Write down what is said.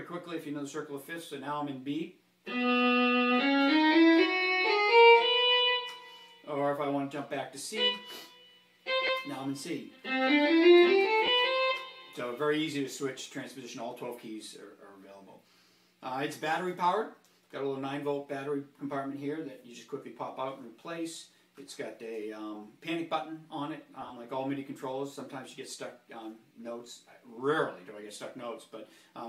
quickly if you know the circle of fifths. So now I'm in B. Or if I want to jump back to C, now I'm in C. So very easy to switch transposition. All 12 keys are, are available. Uh, it's battery powered. Got a little 9 volt battery compartment here that you just quickly pop out and replace. It's got a um, panic button on it, um, like all MIDI controllers. Sometimes you get stuck on notes. Rarely do I get stuck notes, but uh,